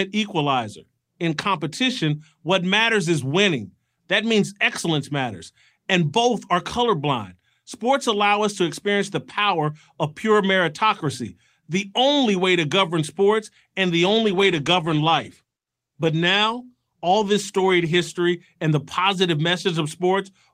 equalizer in competition. What matters is winning. That means excellence matters. And both are colorblind. Sports allow us to experience the power of pure meritocracy, the only way to govern sports and the only way to govern life. But now, all this storied history and the positive message of sports